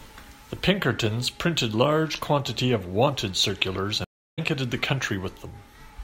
The Pinkerton's printed large quantity of "Wanted" circulars blanketed the country with them.